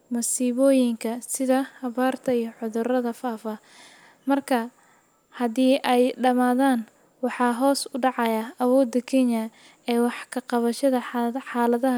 masiibooyinka sida abaarta iyo cudurrada faafa, markaa haddii ay dhammaadaan, waxaa hoos u dhacaya awoodda Kenya ee wax ka qabashada xaaladaha